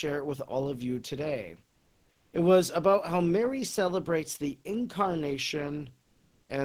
share it with all of you today. It was about how Mary celebrates the incarnation and